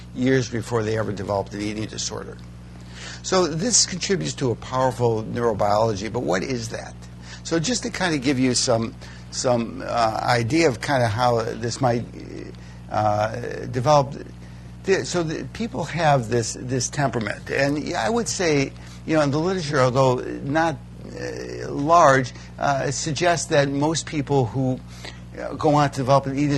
years before they ever developed an eating disorder. So this contributes to a powerful neurobiology, but what is that? So just to kind of give you some some uh, idea of kind of how this might uh, develop. So people have this this temperament, and I would say, you know, in the literature, although not uh, large uh, suggests that most people who uh, go on to develop an eating